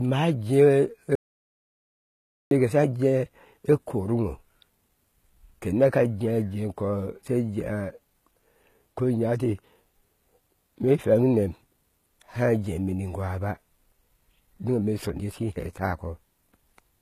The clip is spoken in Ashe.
maa jea neke sha je e kori ŋo ke neke jea jea ekø sha jea ko inyaa sha hɛ eti ime fweŋinem hai injeme ni gwaba ubinŋeme shi shoniye shi he̱ taikom